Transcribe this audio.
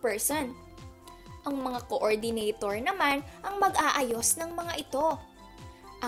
person. Ang mga coordinator naman ang mag-aayos ng mga ito.